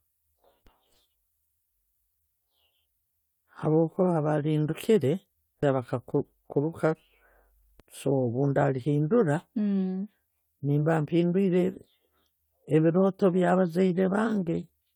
Habwokuba abarinduukiire baka, so bwendarihinduura, nimba mpindwiire ebiirooto byabazaire bange.